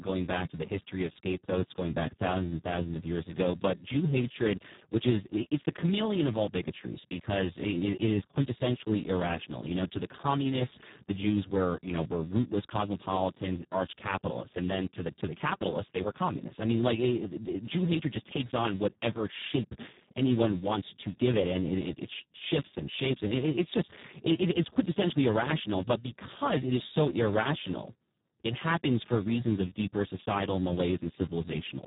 going back to the history of scapegoats, going back thousands and thousands of years ago. But Jew hatred, which is, it's the chameleon of all bigotries because it, it is quintessentially irrational. You know, to the communists, the Jews were, you know, were rootless cosmopolitans and arch capitalists. And then to the, to the capitalists, they were communists. I mean, like, it, Jew hatred just takes on whatever shape anyone wants to give it, and it, it shifts and shapes, and it, it's just it, it's quintessentially irrational. But because it is so irrational, it happens for reasons of deeper societal malaise and civilizational